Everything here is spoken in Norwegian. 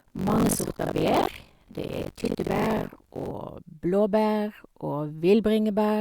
Mange sorter bær, det er tyttebær og blåbær og villbringebær